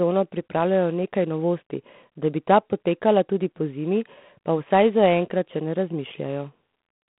sezono pripravljajo nekaj novosti, da bi ta potekala tudi pozimi pa vsaj zaenkrat še ne razmišljajo.